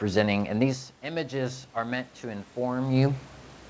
representing. And these images are meant to inform you, they're,